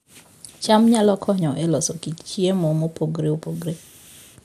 cham nyalo konyo e loso kit chiemo mopogore opogore